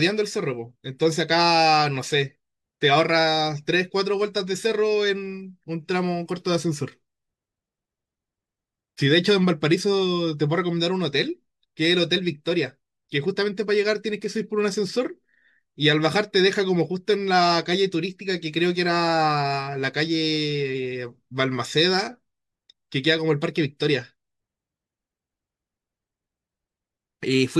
rodeando el cerro, po. Entonces acá, no sé, te ahorras tres, cuatro vueltas de cerro en un tramo corto de ascensor. Si de hecho en Valparaíso te puedo recomendar un hotel, que es el Hotel Victoria, que justamente para llegar tienes que subir por un ascensor y al bajar te deja como justo en la calle turística que creo que era la calle Balmaceda, que queda como el Parque Victoria. Y fui